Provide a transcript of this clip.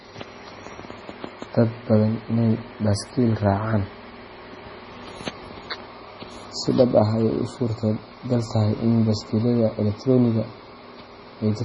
dad badan inay baaskiil raacaan. Si dhab ah ayey u suuragal tahay in baaskiillada elektaroonigga ah ay